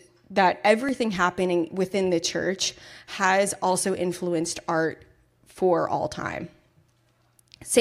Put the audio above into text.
that everything happening within the church has also influenced art for all time. St.